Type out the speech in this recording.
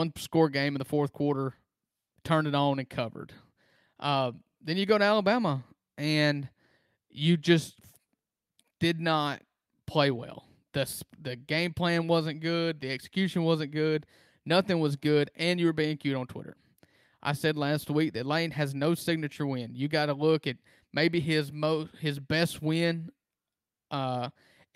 score game in the fourth quarter, turned it on and covered. Uh, then you go to Alabama and you just did not play well the the game plan wasn't good, the execution wasn't good, nothing was good, and you were being cute on Twitter. I said last week that Lane has no signature win. You got to look at maybe his most his best win uh,